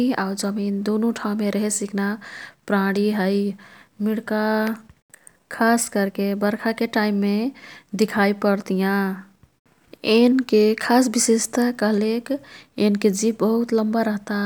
आऊ जमिन दुनु ठाउँमे रेहेसिक्ना प्राणी है। मिणका खासकर्के बर्खाके टाईम मे दिखाई पर्तियाँ। एनके खास विशेषता कह्लेक एनके जिभबहुत लम्बा रह्ता।